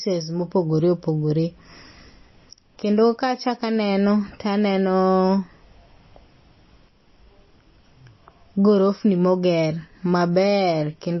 mopogore opogore. Kendo ka achak aneno to aneno gorofni moger maber, kendo